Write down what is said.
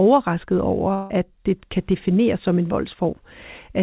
overrasket over, at det kan defineres som en voldsform.